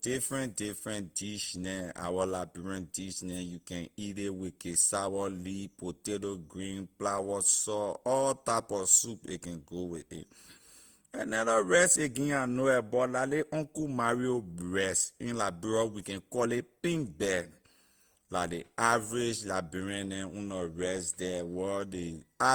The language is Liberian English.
different different dish neh our liberian dish neh you can eat ley with cassava leaf potato green palava sauce all type of soup a can go with a another rice again I know abor la ley uncle mario rice in liberia we can call ley pink bag la ley average liberian neh own nor rice the wor ley